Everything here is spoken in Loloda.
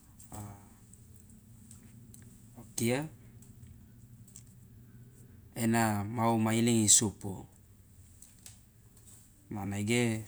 a okia ena mau ma ilingi isupu manege